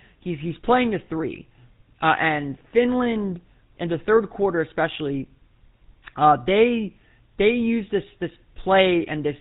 he's he's playing the three, uh, and Finland in the third quarter especially, uh, they they used this this play and this